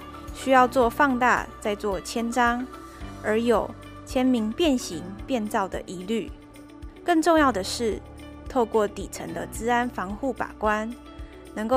需要做放大，再做签章，而有签名变形、变造的疑虑。更重要的是，透过底层的治安防护把关，能够